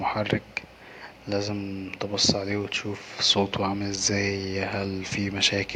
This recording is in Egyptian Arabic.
المحرك لازم تبص عليه وتشوف صوته عامل ازاي هل فيه مشاكل